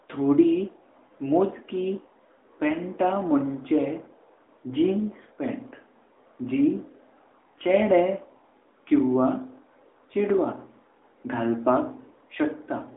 थोडी मोजकी पांतां मोंचें जीन्स पांट जी छेडें किवा छेडवा घालपाक शकता।